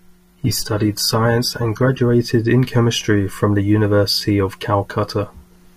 He studied science and graduated in chemistry from the University of Calcutta.